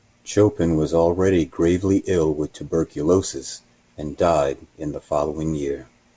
Chopin was already gravely ill with tubercolosis and died in the following year.